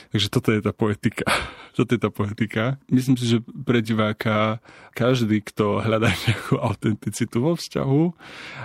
Takže toto je tá poetika čo to je tá poetika. Myslím si, že pre diváka každý, kto hľadá nejakú autenticitu vo vzťahu,